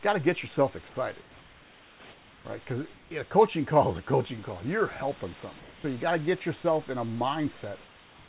Got to get yourself excited, right? Because a coaching call is a coaching call. You're helping somebody, so you got to get yourself in a mindset